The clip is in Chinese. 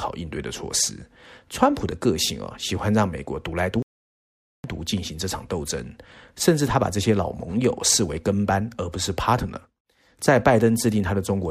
好应对的措施。川普的个性哦，喜欢让美国独来独独进行这场斗争，甚至他把这些老盟友视为跟班而不是 partner。在拜登制定他的中国